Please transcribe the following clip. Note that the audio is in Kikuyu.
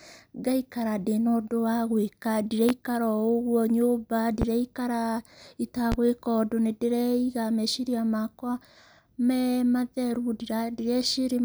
ngaikara ndĩna ũndũ wa gwĩka, ndĩraikara o ũguo nyũmba, ndiraikara itagwĩka ũndũ, nĩndĩreiga meciria makwa me matheru, ndira ndireciria